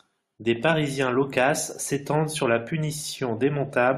Des parisiens loquaces s'étendent sur la punition démontable